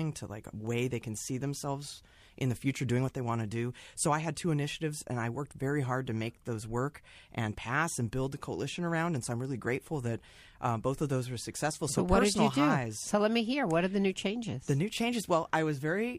to like a way they can see themselves in the future doing what they want to do. So I had two initiatives and I worked very hard to make those work and pass and build the coalition around. And so I'm really grateful that uh, both of those were successful. So, so what did you do? Highs, so let me hear. What are the new changes? The new changes. Well, I was very